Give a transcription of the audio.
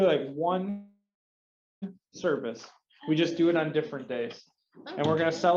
like one service. We just do it on different days, and we're gonna